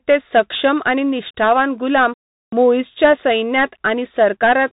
सक्षम आनी निश्ठावान गुलाम मुईझच्या सैन्यांत आनी सरकारांत